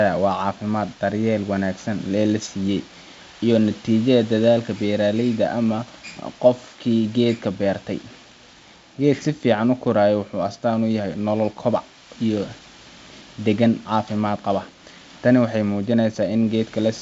caafimaadka, daryeelka wanaagsan ee la siiyey, iyo natiijada dadaalka beeraleyda ama qofkii geedka beertay. Geed si fiican u koraaya wuxuu astaan u yahay nolol, kobac, iyo degaan caafimaad qaba. Tani waxay muujinaysaa in geedka la